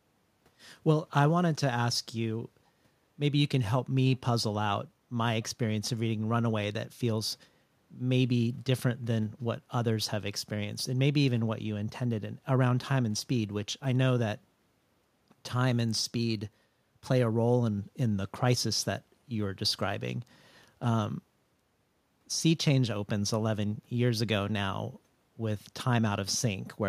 Well, I wanted to ask you, maybe you can help me puzzle out my experience of reading Runaway that feels maybe different than what others have experienced and maybe even what you intended in, around time and speed which i know that time and speed play a role in in the crisis that you're describing um, sea change opens 11 years ago now with time out of sync